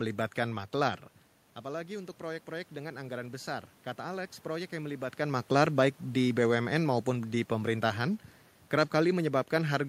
melibatkan maklar. Apalagi untuk proyek-proyek dengan anggaran besar. Kata Alex, proyek yang melibatkan maklar baik di BUMN maupun di pemerintahan kerap kali menyebabkan harga